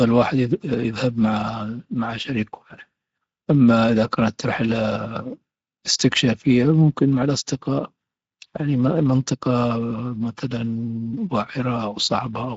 الواحد يذهب مع مع شريكه، أما إذا كانت رحلة استكشافية ممكن مع الأصدقاء، يعني منطقة مثلا وعرة أو صعبة أو